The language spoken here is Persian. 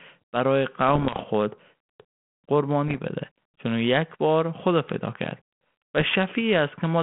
برای قوم خود قربانی بده چون یک بار خدا فدا کرد و شفیع است که ما